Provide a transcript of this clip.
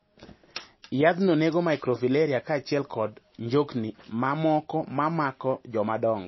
Yadhno nego microfilaria kachiel kod njokni mamoko mamako jomadongo.